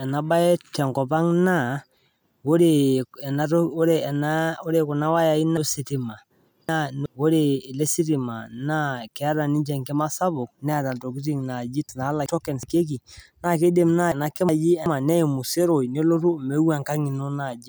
enabae tenkop ang naa ore ena toki, ore kuna wayai naa inositima. Ore eele sitima neeta ninye enkima sapuk neeta ntokitin naaji tokens naalakieki naa keidim naaji enakima neimu iseroi nelotu omeyeu enkang ino